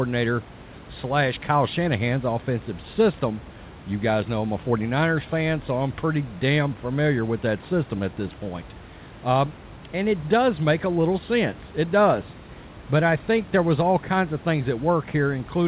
coordinator slash Kyle Shanahan's offensive system. You guys know I'm a 49ers fan, so I'm pretty damn familiar with that system at this point. Um, and it does make a little sense. It does. But I think there was all kinds of things at work here, including